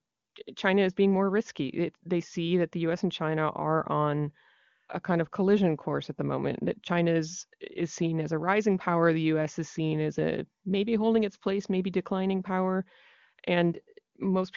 China as being more risky. It, they see that the US and China are on a kind of collision course at the moment. That China is, is seen as a rising power, the U.S. is seen as a maybe holding its place, maybe declining power, and most